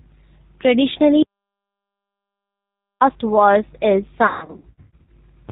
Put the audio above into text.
Traditionally last verse is sung.